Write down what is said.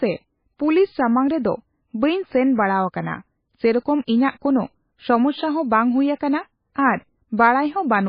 ᱥᱮ ᱯᱩᱞᱤᱥ ᱥᱟᱢᱟᱝ ᱨᱮᱫᱚ ᱵᱟᱹᱧ ᱥᱮᱱ ᱵᱟᱲᱟᱣᱟᱠᱟᱱᱟ᱾ ᱥᱮᱨᱚᱠᱚᱢ ᱤᱧᱟᱹᱜ ᱠᱳᱱᱳ ᱥᱚᱢᱚᱥᱥᱟ ᱦᱚᱸ ᱵᱟᱝ ᱦᱩᱭ ᱟᱠᱟᱱᱟ ᱟᱨ ᱵᱟᱲᱟᱭ ᱦᱚ ᱦᱚᱸ ᱵᱟᱹᱱᱩᱜ